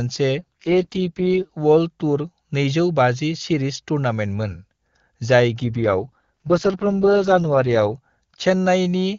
मोनसे ATP. World Tour 250 series टुर्नामेन्टमोन जाय गिबियाव बोसोरफ्रोमबो जानुवारिआव चेन्नईनि